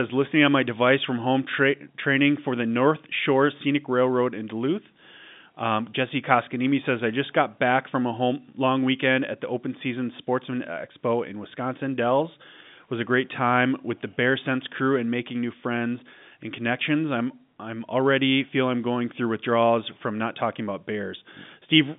listening on my device from home tra- training for the North Shore Scenic Railroad in Duluth. Um, Jesse Koskanimi says I just got back from a home long weekend at the Open Season Sportsman Expo in Wisconsin Dells. was a great time with the Bear Sense crew and making new friends and connections. I'm I'm already feel I'm going through withdrawals from not talking about bears. Steve